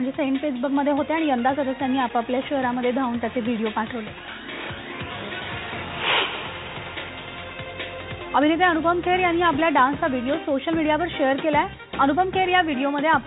म्हणजे सेंट फेसबुकमध्ये होते आणि यंदा सदस्यांनी आपापल्या शहरामध्ये धावून त्याचे व्हिडिओ पाठवले अभिनेते अनुपम खेर यांनी आपल्या डान्सचा व्हिडिओ सोशल मीडियावर शेअर केला आहे अनुपम खेर या व्हिडिओमध्ये आपल्या